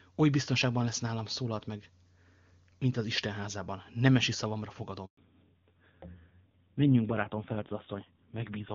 Oly biztonságban lesz nálam, szólalt meg, mint az Isten házában. Nemesi szavamra fogadom. Menjünk, barátom, felelt az asszony. Megbízom